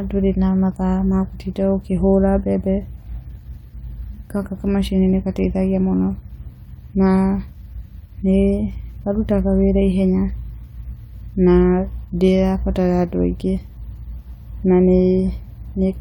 ndũrĩ na mathaa ma gũtinda ũkĩhũra mbembe, gaka kamacini nĩ gateithagia mũno na nĩ karutaga wĩra ihenya na ndĩrabatara andũ aingĩ na nĩ